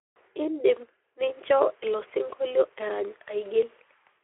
Idim nirnjo ilo sinkolio erany aigil